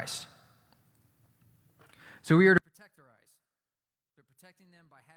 Christ. So we are to protect our eyes, but protecting them by having a